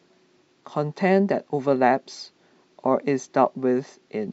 content that overlaps or is dealt with in